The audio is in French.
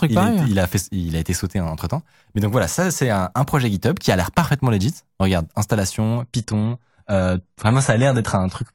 truc il pareil. il, a il a été sauté entre temps. Mais donc voilà, ça c'est un, un, projet GitHub qui a l'air parfaitement legit. Regarde, installation, Python, euh, vraiment, ça a l'air d'être un truc